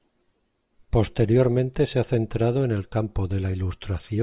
Posteriormente se ha centrado en el campo de la ilustración